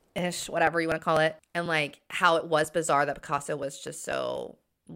ish, whatever you want to call it, and like how it was bizarre that Picasso was just so